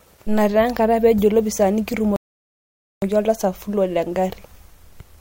Ina taa enkata peejo ilopisani kirumoki oltasat Fulod egari